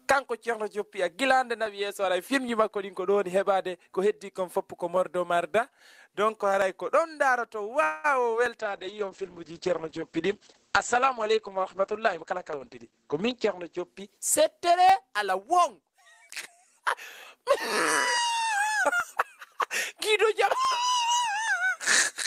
kanko ceerno joppiya gilande nawi yeeso aray film ji makko ɗin ko ɗoni heɓade ko heddi kon fopp ko mordo marda donc haray ko ɗon daara to wawa weltade yiyon film uji ceerno joppi ɗin assalamu aleykum warahmatullahi mo kala ka wontiɗi ko min ceerno joppi settere ala won guido jama